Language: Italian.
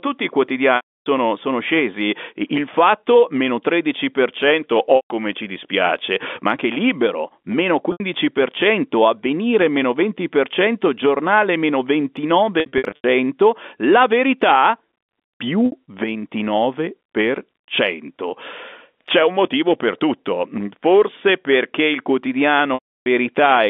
tutti i quotidiani sono, sono scesi, il fatto meno 13%, oh come ci dispiace, ma anche Libero meno 15%, Avvenire meno 20%, Giornale meno 29%, 30%, la verità più 29%. C'è un motivo per tutto, mm, forse perché il quotidiano Verità e